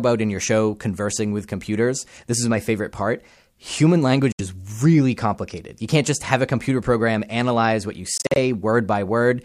about in your show, Conversing with Computers, this is my favorite part human language is really complicated. You can't just have a computer program analyze what you say word by word.